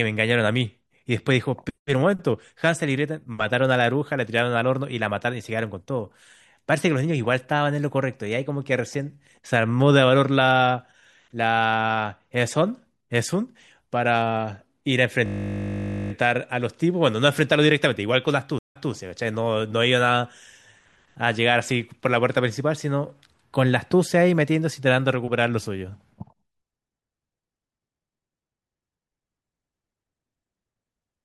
me engañaron a mí. Y después dijo, pero un momento, Hansel y Gretel mataron a la bruja, la tiraron al horno y la mataron y se quedaron con todo. Parece que los niños igual estaban en lo correcto. Y ahí como que recién se armó de valor la... la... ¿Es un? para ir a enfrentar a los tipos. Bueno, no enfrentarlos directamente, igual con la astucia, ¿cachai? No, no iban a, a llegar así por la puerta principal, sino con la astucia ahí metiéndose y tratando de recuperar lo suyo.